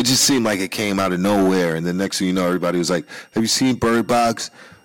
just seemed like it came out of nowhere. And the next thing you know, everybody was like, "Have you seen Bird Box?"